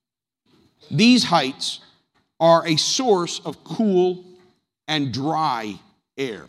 These heights are a source of cool and dry air.